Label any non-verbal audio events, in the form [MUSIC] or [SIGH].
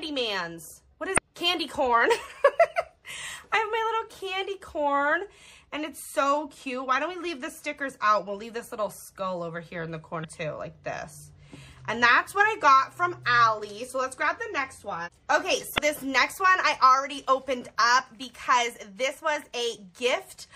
mans. What is Candy corn. [LAUGHS] I have my little candy corn and it's so cute. Why don't we leave the stickers out? We'll leave this little skull over here in the corner too, like this. And that's what I got from Allie. So let's grab the next one. Okay, so this next one I already opened up because this was a gift